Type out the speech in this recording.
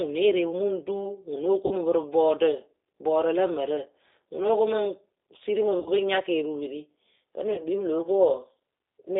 ŋwɨ née re pɨ mɨŋ ɖu ŋwɨ nóo koomɨ pɨ rɨ bɔɔrǝ bɔɔrǝ lǝ mǝrǝ ŋwɨ noko mɨŋ siri mɨpɨ pɨŋ nya kerwu pɨ ri vǝnɨŋ kpii pɨ lóo ko wɔɔ